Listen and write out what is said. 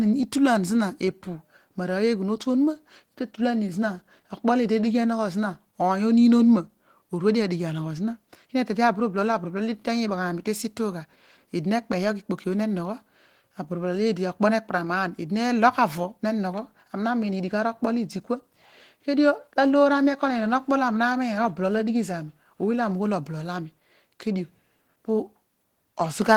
tetulan zina opu ma arooy eghunotu onuma tetu lan lini zina oony oniin onuma orue dio adighi anogho zina ki etede abrublool olo iteeny ibaghami tesi itugha eedi nelape yogh ikpoki eedi okpo nekparaman eedin nelogh aro negho ami namiin idigh ara okpo olo idi kua odi oghol aghol obbo bho ozuga